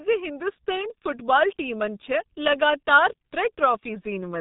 زِ ہندوستٲنۍ football ٹیمن چھےٚ لگاتار ترٛے ٹرٛافی زینِمژٕ